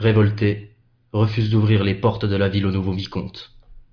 révoltés, refusent d'ouvrir les portes de la ville au nouveau vicomte.